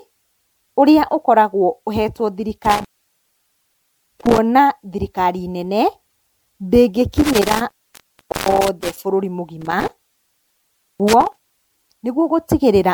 ũrĩa ũkoragwo ũhetwo thirikari kuona thirikari nene ndĩngĩkinyĩra bũrũri mũgima. nĩguo gũtigĩrĩra